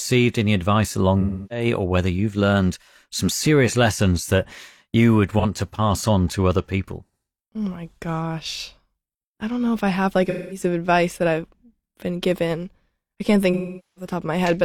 received any advice along or whether you've learned some serious lessons that you would want to pass on to other people. Oh my gosh. I don't know if I have like of advice that I've been given. I can't think top of my head, but